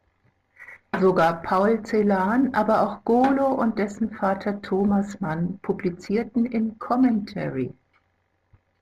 Sogar Paul Celan, aber auch Golo und dessen Vater Thomas Mann publizierten in Commentary.